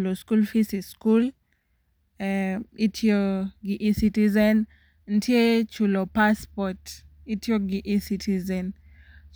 school fees e school, eh itio gi eCitizen, ntie chulo passport itiogi eCitizen.